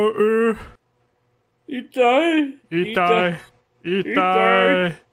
Itai. Itai. Itai.